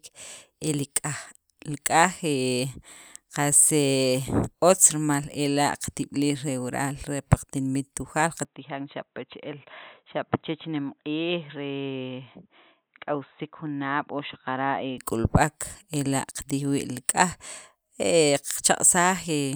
el k'aj, li k'aj he qas he otz he rimal ela' qatib'iliil re wural re pa qatinimit Tujaal qatijan xape' che'el xapa' chech nemq'iij ri k'awsisik junaab' o xaqara' he k'ulb'ek, ela' qatij wii' li k'aj, he qachaq'ajsaj he